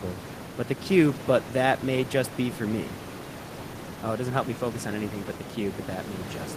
People. But the cube, but that may just be for me. Oh, it doesn't help me focus on anything but the cue, but that may just